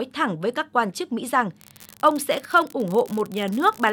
thẳng với các quan chức Mỹ rằng ông sẽ không ủng hộ một nhà nước